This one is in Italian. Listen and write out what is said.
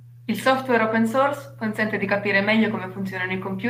Il software open source consente di capire meglio come funzionano i computer